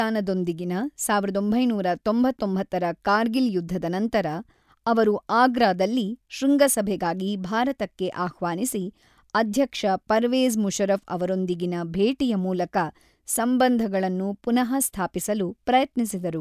ಪಾಕಿಸ್ತಾನದೊಂದಿಗಿನ ಸಾವಿರದ ಒಂಬೈನೂರ ತೊಂಬತ್ತೊಂಬತ್ತರ ಕಾರ್ಗಿಲ್ ಯುದ್ಧದ ನಂತರ, ಅವರು ಆಗ್ರಾದಲ್ಲಿ ಶೃಂಗಸಭೆಗಾಗಿ ಭಾರತಕ್ಕೆ ಆಹ್ವಾನಿಸಿ, ಅಧ್ಯಕ್ಷ ಪರ್ವೇಜ್ ಮುಷರಫ್ ಅವರೊಂದಿಗಿನ ಭೇಟಿಯ ಮೂಲಕ ಸಂಬಂಧಗಳನ್ನು ಪುನಃಸ್ಥಾಪಿಸಲು ಪ್ರಯತ್ನಿಸಿದರು.